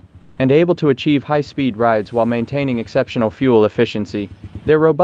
and able to achieve high-speed rides while maintaining exceptional fuel efficiency. Their robust